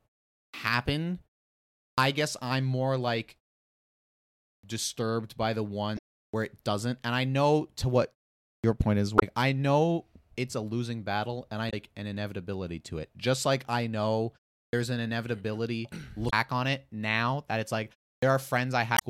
happen. I guess I'm more like disturbed by the ones where it doesn't. And I know to what your point is, like, I know it's a losing battle, and I like an inevitability to it. Just like I know there's an inevitability looking back on it now that it's like there are friends I had